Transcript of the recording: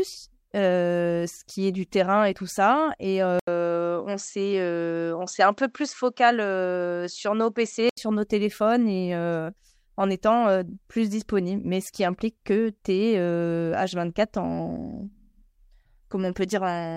plus. ce qui est du terrain et tout ça. Et euh, on s'est un peu plus focal sur nos PC, sur nos téléphones et, en étant plus disponible, mais ce qui implique que tu es H24 en comme on peut dire